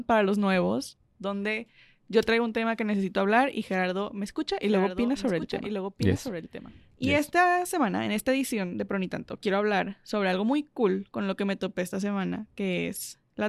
para los nuevos, donde yo traigo un tema que necesito hablar y Gerardo me escucha y luego opina sobre el tema. Yes. Y esta semana, en esta edición de Pronitanto, quiero hablar sobre algo muy cool con lo que me topé esta semana, que es la